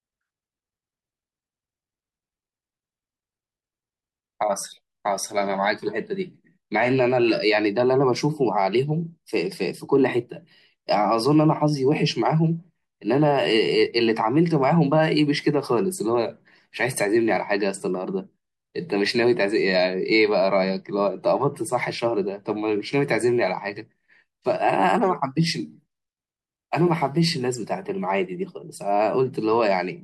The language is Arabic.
حاصل حاصل انا معاك في الحته دي مع ان انا ال- يعني ده اللي انا بشوفه عليهم في في في كل حته يعني اظن انا حظي وحش معاهم ان انا إيه- اللي اتعاملت معاهم بقى ايه مش كده خالص اللي هو مش عايز تعزمني على حاجه يا اسطى النهارده انت مش ناوي تعزم يعني ايه بقى رايك اللي هو انت قبضت صح الشهر ده طب ما مش ناوي تعزمني على حاجه فانا انا ما حبيتش انا ما حبيتش الناس بتاعت المعادي دي خالص أنا قلت اللي هو يعني